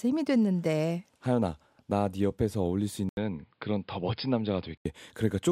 힘이 됐는데. 하연아, 나 네 옆에서 어울릴 수 있는 그런 더 멋진 남자가 될게. 그러니까